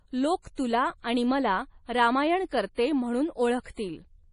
लोक तुला आणि मला रामायणकर्ते म्हणून ओळखतील !